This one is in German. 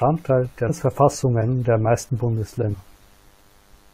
Bestandteil der Landesverfassungen der meisten Bundesländer.